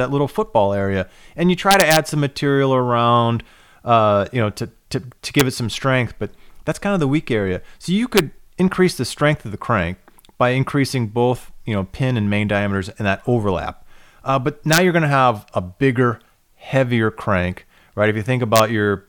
that little football area, and you try to add some material around, uh, you know, to, to to give it some strength. But that's kind of the weak area. So you could increase the strength of the crank by increasing both, you know, pin and main diameters and that overlap. Uh, but now you're going to have a bigger, heavier crank, right? If you think about your